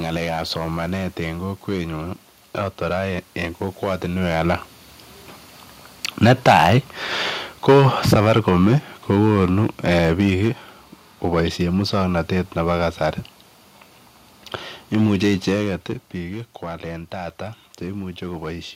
ngalek ab somanet en kokwenyun ii noton kora en kokwatinuek alak, netai ko sabarikom ii kokonu biik kobaisien musong'notet nebo kasari, imuche icheget biik kwalen tata cheimuche koboisie